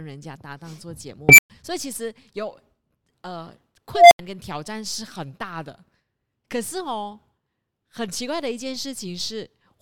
人家搭档做节目所以其实有呃困难跟挑战是很大的。可是哦，很奇怪的一件事情是，我